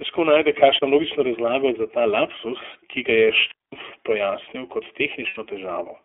težko najde kakšno logično razlago za ta lapsus, ki ga je Štunf pojasnil kot tehnično težavo.